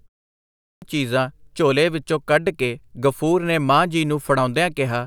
ਚੀਜ਼ਾਂ ਝੋਲੇ ਵਿੱਚੋਂ ਕੱਢ ਕੇ ਗ਼ਫੂਰ ਨੇ ਮਾਂ ਜੀ ਨੂੰ ਫੜਾਉਂਦਿਆਂ ਕਿਹਾ,